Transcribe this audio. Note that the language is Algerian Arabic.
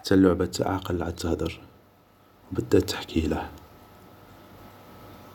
حتى اللعبة تاعه قلعة تهدر ، و بدات تحكيله